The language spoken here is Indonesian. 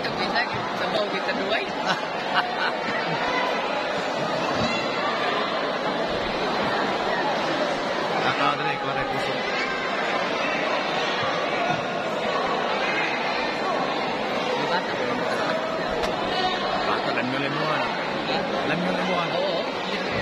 kita dua.